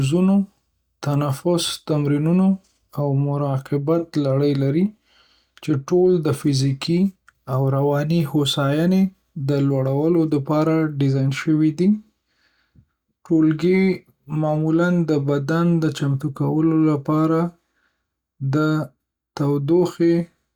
پوزونو، تنفس تمرینونو، او مراقبت لړۍ لري، چې ټول د فزیکي او رواني هوساینې د لوړولو دپاره ډیزاین شوي دي. ټولګي معمولا د بدن د چمتو کولو لپاره د توروخې